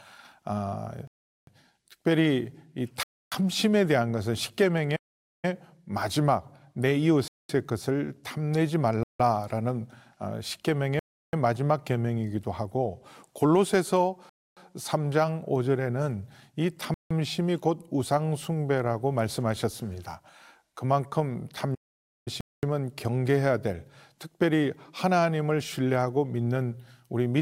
특별히 이 탐심에 대한 것은 십계명의 마지막 내 이웃의 것을 탐내지 말라라는 어, 십계명의 마지막 계명이기도 하고 골로새서 3장 5절에는 이 탐심이 곧 우상 숭배라고 말씀하셨습니다. 그만큼 탐심은 경계해야 될 특별히 하나님을 신뢰하고 믿는 우리